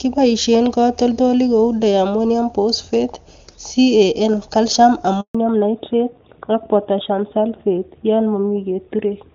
Kiboisien katoltolik kou Diammonium Phosphate, CAN (calcium ammonium nitrate and potassium sulphate) yon momi keturek